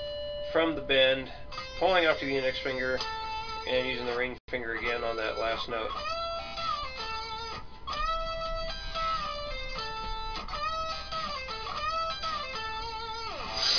from the bend, pulling up to the index finger, and using the ring finger again on that last note.